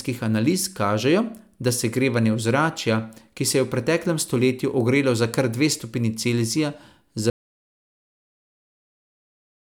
analiz kažejo, da segrevanje ozračja, ki se je v preteklem stoletju ogrelo za kar dve stopinji Celzija,